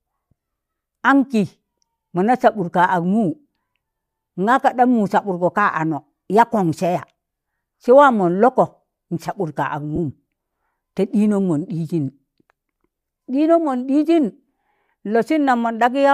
ankị mọna sabụt kagmụ nga kaɗam mụ sabụtgọ kaanọ ya kọn sẹ ya? sẹ waam mọn lọkọ nsabụt kaagmụm ta ɗịnọm mọn ɗịzịn. Ɗịnọm mọn ɗịzịn nlọsịn naam mọn ɗa gị ya